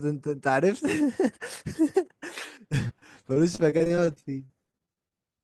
انت انت عرفت ملوش مكان يقعد فيه